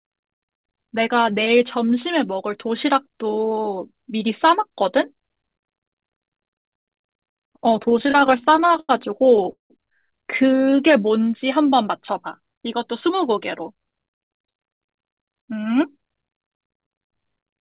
내가 내일 점심에 먹을 도시락도 미리 싸놨거든? 어, 도시락을 싸놔가지고 그게 뭔지 한번 맞춰봐. 이것도 스무고개로. 음,